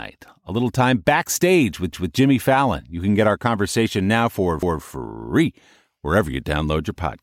night. A little time backstage with Jimmy Fallon. You can get our conversation now for free wherever you download your